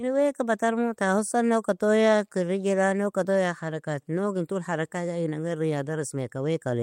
ay weaka batarmu, taa husan nougka toya, karig jelaya, nogka toya, harakat nogin tuul harakaga iginan gair, riyada resmieaka weaka